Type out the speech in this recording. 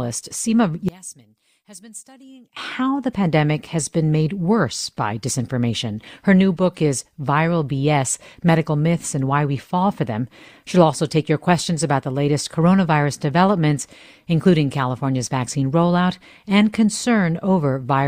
journalist Seema Yasmin has been studying how the pandemic has been made worse by disinformation. Her new book is Viral BS Medical Myths and Why We Fall for Them. She'll also take your questions about the latest coronavirus developments, including California's vaccine rollout and concern over virus